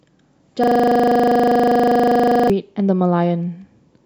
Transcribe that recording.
Street and The Merlion